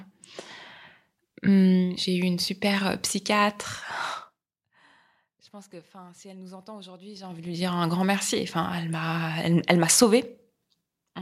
Hum, j'ai eu une super euh, psychiatre. Je pense que, enfin, si elle nous entend aujourd'hui, j'ai envie de lui dire un grand merci. Enfin, elle m'a, elle, m'a sauvée.